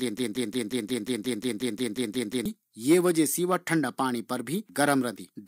होंदी, ये वजह सी वाला ठंडा पाणी मा भी गर्म रंदी।